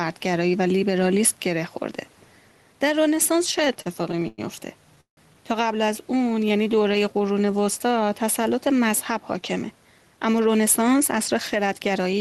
فردگرایی و لیبرالیسم گره خورده. در رنسانس چه اتفاقی میافته؟ تا قبل از اون یعنی دوره قرون وسطا تسلط مذهب حاکمه اما رونسانس اصر خردگرایی